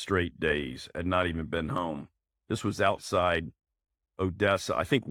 straight days had not even been home. This was outside Odessa, I think